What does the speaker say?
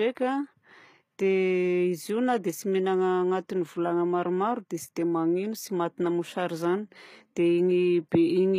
ndraika a dia izy io na dia tsy mihignagna agnatin'ny volana maromaro dia tsy dia manino tsy matina mosary izany. Dia igny be igny